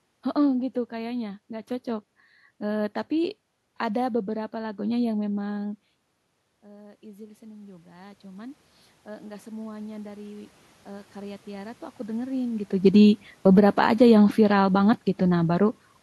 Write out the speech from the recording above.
Heeh, gitu kayaknya nggak cocok. Eh, tapi ada beberapa lagunya yang memang eh, easy listening juga, cuman eh, nggak semuanya dari eh, karya Tiara tuh aku dengerin gitu. Jadi beberapa aja yang viral banget gitu. Nah baru